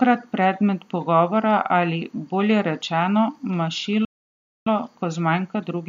predmet pogovora ali, bolje rečeno, mašilo, ko zmanjka drugih